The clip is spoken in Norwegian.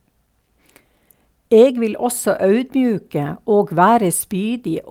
Eg vil også audmjuke og vere spydig